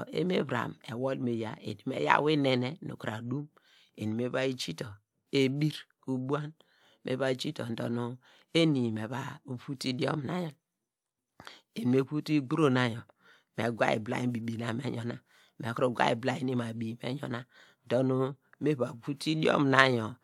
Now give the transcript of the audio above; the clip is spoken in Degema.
imivuram ewol miya ede me yaw inene nu kuru adum eni me va yi ja utor, ebir, ubuany me ja utor dor nu eni me va vutu i dioki na yor, eni me vutu igburo na yor, me gwa ibilainy bibi me yun na me kuru gwa ibilainy ini ma biy me yun na dor me va vutu idiom na yor